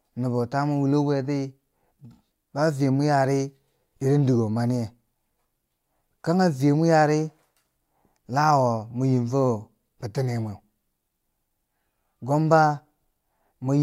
noba to mwen wulo bweti ba fiye mo yaari irin dike wo maniye. Kanghe fiye mo yaari la wo mo yiim fo bitine mweu, gwamba moyiim